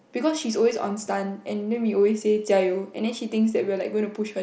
because she is always on stunned and then we always says 加油: jia you and then she thinks that we're going to push her